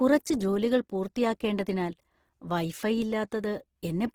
കുറച്ച് ജോലികൾ പൂർത്തിയാക്കേണ്ടതിനാൽ വൈഫൈ ഇല്ലാത്തത് എന്നെ